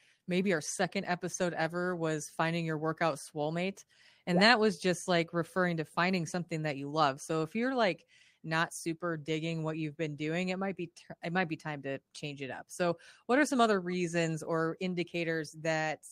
maybe our second episode ever was finding your workout swole mate. And yeah. that was just like referring to finding something that you love. So if you're like not super digging what you've been doing, it might be it might be time to change it up. So, what are some other reasons or indicators that